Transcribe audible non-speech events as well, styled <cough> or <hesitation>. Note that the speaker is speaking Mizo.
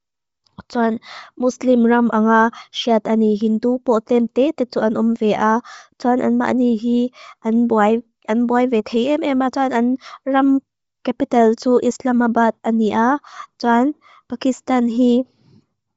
Tuan Muslim ram anga, siat ani Hindu potem te, tetu an om ve a. Tuan an ma ani hi, an bwai, an bwai ve TMA ma, tuan an ram <hesitation> capital tu Islamabad ani a. Tuan Pakistan hi,